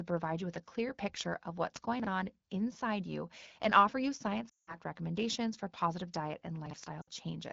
provide you with a clear picture of what's going on inside you and offer you science recommendations for positive diet and lifestyle changes.